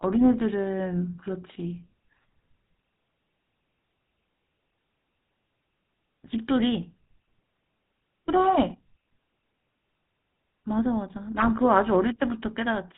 어린애들은 그렇지. 집돌이. 그래. 맞아, 맞아. 난 그걸 아주 어릴 때부터 깨달았지.